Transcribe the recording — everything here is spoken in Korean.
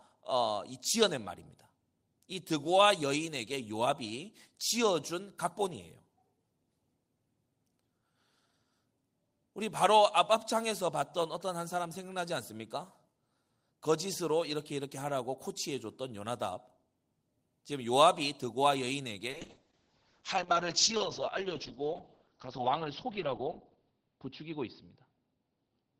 어, 이 지어낸 말입니다. 이 드고와 여인에게 요압이 지어준 각본이에요. 우리 바로 앞앞장에서 봤던 어떤 한 사람 생각나지 않습니까? 거짓으로 이렇게 이렇게 하라고 코치해 줬던 요나답. 지금 요압이 드고아 여인에게 할 말을 지어서 알려주고 가서 왕을 속이라고 부추기고 있습니다.